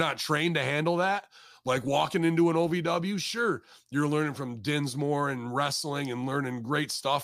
not trained to handle that like walking into an OVW, sure, you're learning from Dinsmore and wrestling and learning great stuff